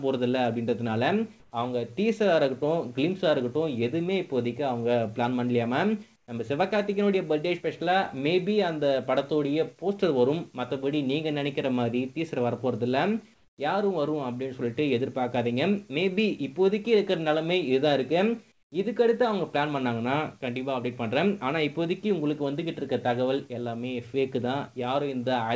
போகிறதில்ல அப்படின்றதுனால அவங்க டீசராக இருக்கட்டும் கிளிம்ஸாக இருக்கட்டும் எதுவுமே இப்போதைக்கு அவங்க பிளான் பண்ணலையா மேம் நம்ம சிவகார்த்திகனுடைய பர்த்டே ஸ்பெஷலாக மேபி அந்த படத்தோடைய போஸ்டர் வரும் மற்றபடி நீங்கள் நினைக்கிற மாதிரி டீசர் வரப்போகிறதில்ல யாரும் வரும் அப்படின்னு சொல்லிட்டு எதிர்பார்க்காதீங்க மேபி இப்போதைக்கு இருக்கிற நிலைமை இதுதான் இருக்குது இதுக்கடுத்து அவங்க பிளான் பண்ணாங்கன்னா கண்டிப்பாக அப்டேட் பண்ணுறேன் ஆனால் இப்போதைக்கு உங்களுக்கு வந்துக்கிட்டு இருக்க தகவல் எல்லாமே ஃபேக்கு தான் யாரும் இந்த